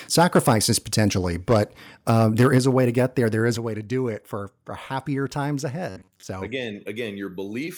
sacrifices potentially, but uh, there is a way to get there. There is a way to do it for, for happier times ahead. So again, again, your belief